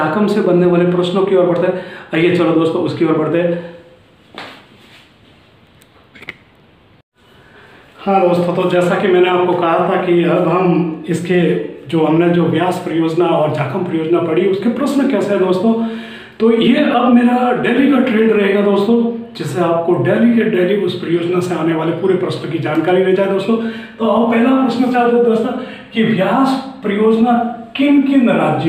जाकम से बनने वाले प्रश्नों की ओर बढ़ते हैं आइए चलो दोस्तों उसकी ओर बढ़ते हैं हाँ दोस्तों तो जैसा कि मैंने आपको कहा था कि अब हम इसके जो हमने जो व्यास परियोजना और जाखम परियोजना पढ़ी उसके प्रश्न कैसे हैं दोस्तों तो ये अब मेरा डेली का ट्रेंड रहेगा दोस्तों जिससे आपको डेली के डेली उस परियोजना से आने वाले पूरे प्रश्न की जानकारी ले जाए दोस्तों तो आओ पहला प्रश्न चाहते दोस्तों कि व्यास परियोजना किन किन राज्यों